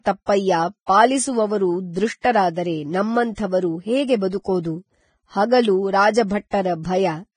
ತಪ್ಪಯ್ಯಾ ಪಾಲಿಸುವವರು ದೃಷ್ಟರಾದರೆ ನಮ್ಮಂಥವರು ಹೇಗೆ ಬದುಕೋದು ಹಗಲು ರಾಜಭಟ್ಟರ ಭಯ